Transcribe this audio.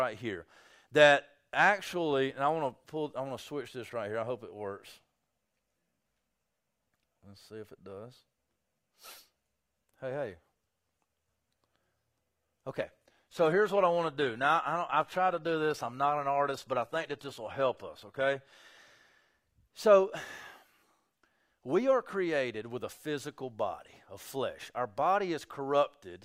right here. That actually, and I want to pull, I want to switch this right here. I hope it works. Let's see if it does. Hey, hey. Okay. So here's what I want to do. Now, I have tried to do this. I'm not an artist, but I think that this will help us, okay? So we are created with a physical body of flesh. Our body is corrupted.